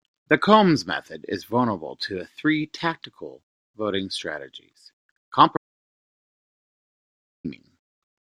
The Coombs' method is vulnerable to three tactical voting strategies: compromising, teaming.